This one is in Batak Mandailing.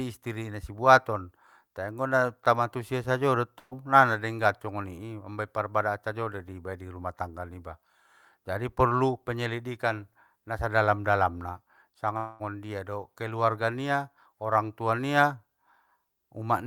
istiri nisi buaton, tai anggo na tamak tusia sajo dottong, nggana denggan songoni i, mamaben parbadaan sajo dei di iba di rumah tangga niba, jadi porlu penyelidikan nasadalam dalamna, sanga songondia do keluarga nia orang tua nia, umak